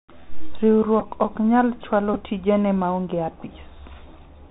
riwruok ok nyal chwalo tijene maonge apis